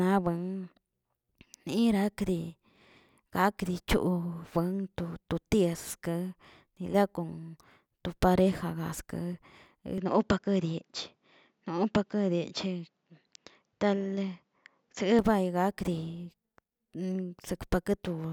buen nira cri, gakdi choo buen to ties nila kon to pareja gaskə enoka pachkerietch, non pakedeche tale sebay gakdi sekpaquetu